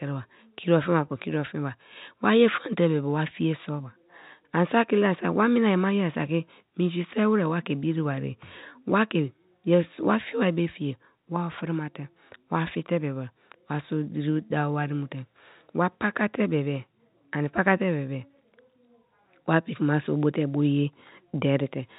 ba, kiri ofin ba-apu kiri ofin-ba, wa ye fante bebe wa fie so ba an saki la saki wa mina ma ye saki minji se warar wa ke biri bae, wa ke yeswa fie ba be fie ye wa ofirimate wa fie te bebe wa so diri dawo wari mu te, wa baka te bebe, ani pakate bebe wa piki ma so bote bo ye derite